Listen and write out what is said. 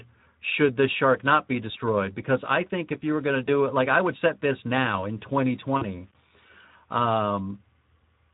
Should this shark not be destroyed? Because I think if you were going to do it, like I would set this now in 2020. Um,